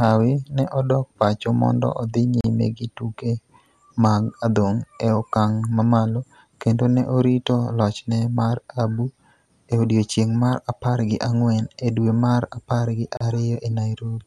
hawi, ne odok pacho mondo odhi nyime gi tuke mag adhong' e okang' mamalo, kendo ne orito lochne mar ABU e odiechieng' mar apar gi ang'wen e dwe mar apar gi ariyo e Nairobi.